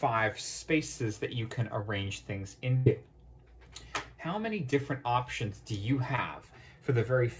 five spaces that you can arrange things into. How many different options do you have for the very